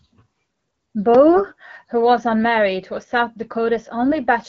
Boe, who was unmarried, was South Dakota's only bachelor